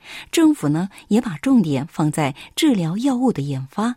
政府呢，也把重点放在治疗药物的研发